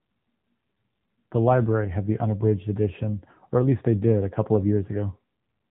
The library have the unabridged edition, or at least they did a couple of years ago.